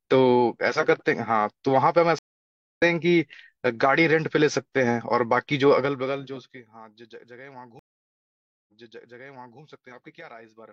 तो ऐसा करते हैं हाँ तो वहाँ पे हम ऐसा हैं कि गाड़ी रेंट पे ले सकते हैं और बाकी जो अगल बगल जो उसकी हाँ जो ज- जगह है वहाँ घूम सकते हैं आपकी क्या राय है इस बारे